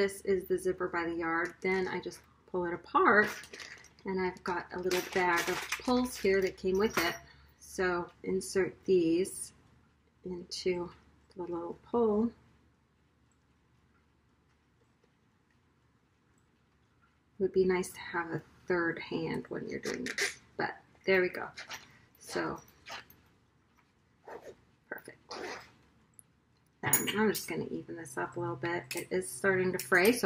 this is the zipper by the yard, then I just pull it apart and I've got a little bag of pulls here that came with it. So insert these into the little pull. It would be nice to have a third hand when you're doing this, but there we go. So Um, I'm just going to even this up a little bit. It is starting to fray, so